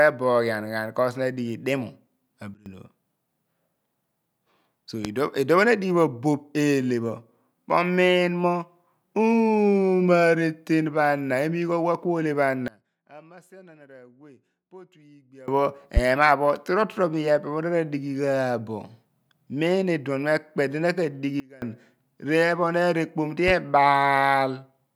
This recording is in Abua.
re boghien ghen kos na di ghi di mu abirini pho so iduo pho ner di ghi pho boph eeleh pho mo miin mo omo areten pha na emigh owe kulu oleh pha na ania sian an ra we po otu iigbia pho, ema pho, toro toro bo iyar phe epe pho na ra dighigha bo niin iduon nie kpe di na ka dighi ghen reephonen rekpom di ebaal